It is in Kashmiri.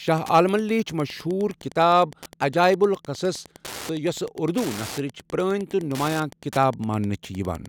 شاہ عالمن لیٖچھ مشہور کتاب عجایب القصص تہِ یوسہٕ اُردوُ نثرٕچ پرٛٲنۍ تہٕ نُمایاں كِتاب ماننہٕ چھِ یوان